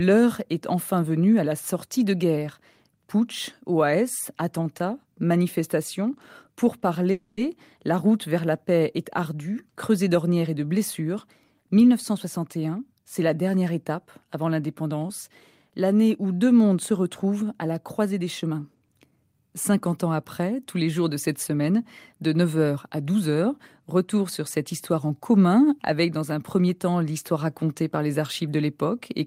l'heure est enfin venue à la sortie de guerre. Putsch, OAS, attentats, manifestations, pour parler, la route vers la paix est ardue, creusée d'ornières et de blessures. 1961, c'est la dernière étape avant l'indépendance, l'année où deux mondes se retrouvent à la croisée des chemins. 50 ans après, tous les jours de cette semaine, de 9h à 12h, retour sur cette histoire en commun, avec dans un premier temps l'histoire racontée par les archives de l'époque et